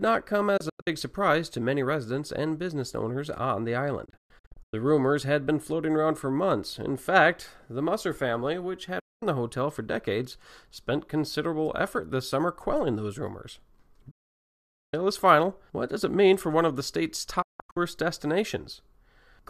not come as a big surprise to many residents and business owners on the island. The rumors had been floating around for months. In fact, the Musser family, which had the hotel for decades, spent considerable effort this summer quelling those rumors. sale is final, what does it mean for one of the state's top tourist destinations?